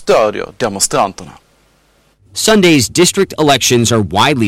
stödjer demonstranterna. Sunday's district elections are widely